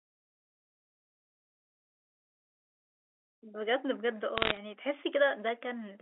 بجد بجد اه يعني تحسي كده ده كان اللي